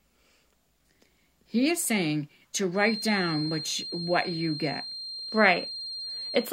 He is saying to write down what you, what you get. Right. It's